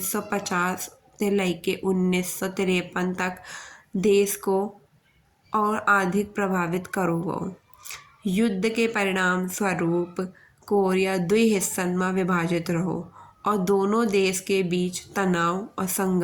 सौ पचास ते लाइके उन्नीस सौ तिरेपन तक देश को और अधिक प्रभावित करो गाओ। युद्ध के परिणाम स्वरूप कोरिया दुई हिस्सन मा विभाजित रहो। और दोनो देश के बिच तनाव और संघर्ष